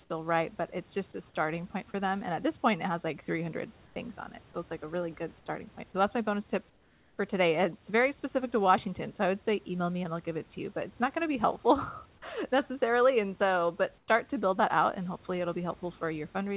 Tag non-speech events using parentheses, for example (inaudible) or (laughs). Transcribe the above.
still right, but it's just a starting point for them. And at this point, it has like 300 things on it. So it's like a really good starting point. So that's my bonus tip for today. It's very specific to Washington. So I would say email me and I'll give it to you, but it's not going to be helpful (laughs) necessarily. And so, but start to build that out and hopefully it'll be helpful for your fundraising